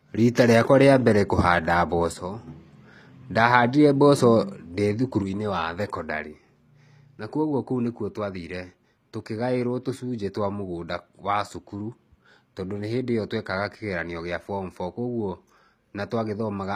Rita rĩkwa rĩa mbere kũhanda mboco, ndahandire mboco ndĩ thukuru-inĩ wa thekondarĩ, na kwoguo kũu nĩkuo twathire tũkĩgaĩrwo tũcũnjĩ twa mũgũnda wa cukuru tondũ nĩ hĩndĩ ĩyo twekaga kĩgeranio gĩa form four. Koguo, na twagĩthomaga